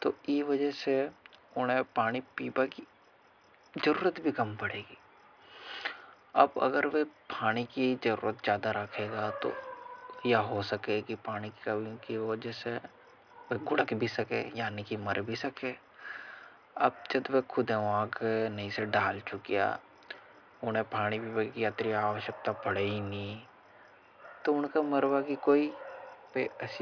तो इस वज़े। से उन्हें पानी पीपा की जरूरत भी कम पड़ेगी। अब अगर वह पानी की जरूरत ज्यादा रखेगा तो यह हो सके कि पानी की कभी की। वह जैसे वह गुड़क भी सके यानि कि मर भी सके। अब जब वह खुदें वाग नहीं से डाल चुकिया उन्हें पानी भी बगी अतरी आवश्यकता पड़े ही नहीं तो उनका मरवा की कोई पर असी